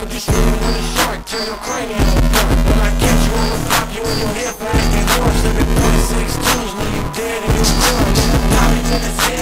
you swimming with a shark. Tear your cranium apart. When I catch you, I'ma pop you in your head for acting hard. 7.6 tools, leave you dead in your car, nigga. nigga. Pop him in his head